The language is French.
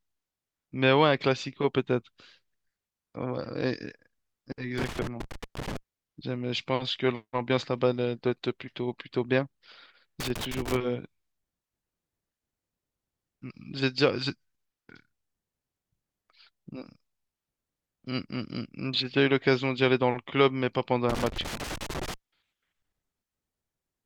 Mais ouais, un classico peut-être. Ouais, e- e- exactement. J'aime- je pense que l'ambiance là-bas elle doit être plutôt, plutôt bien. J'ai toujours, euh, j'ai déjà, j'ai Mm, mm, mm, mm. J'ai déjà eu l'occasion d'y aller dans le club, mais pas pendant un match, quoi.